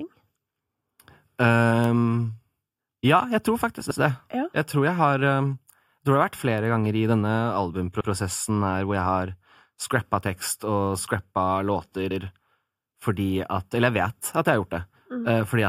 Um, ja, jeg tror faktisk det. Ja. Jeg tror jeg har ehm, Jeg tror det har vært flere ganger i denne albumprosessen her hvor jeg har scrappa tekst og scrappa låter fordi at Eller jeg vet at jeg har gjort det. Mm. Eh, fordi